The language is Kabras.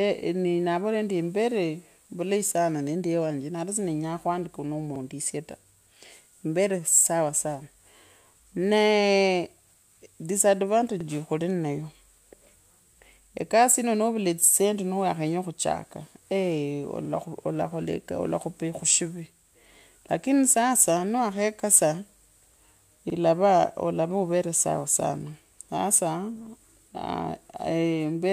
embere ne navola endi embere vulei sana nende yewanje ata shindenya e khuwandikwa noo mundu ta esyee taa mbere sawa sawa nee disadvantages ya khulinayo ekasi yino novula etsisendi niwekhenya khuchaka eeh. olakhupa khushivi lakini sasa niwa khekasa ilava avere owene sana aa mbere